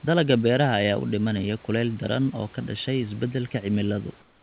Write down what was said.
Dalagga beeraha ayaa u dhimanaya kulayl daran oo ka dhashay isbeddelka cimiladu.